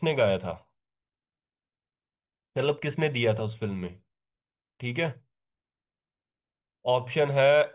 गाया था मतलब किसने दिया था उस फिल्म में ठीक है ऑप्शन है